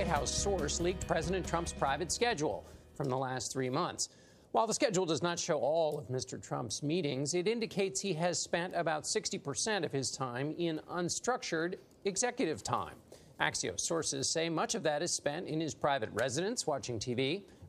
House source leaked President Trump's private schedule from the last three months. While the schedule does not show all of Mr. Trump's meetings, it indicates he has spent about 60% of his time in unstructured executive time. Axios sources say much of that is spent in his private residence, watching TV,